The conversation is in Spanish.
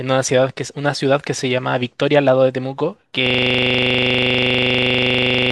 en una ciudad que es una ciudad que se llama Victoria al lado de Temuco, que